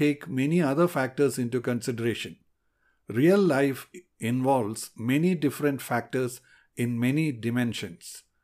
take many other factors into consideration. Real life involves many different factors in many dimensions.